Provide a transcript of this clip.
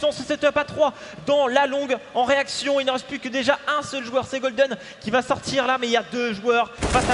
Ils ont ce setup à 3 dans la longue en réaction. Il ne reste plus que déjà un seul joueur, c'est Golden qui va sortir là, mais il y a deux joueurs face à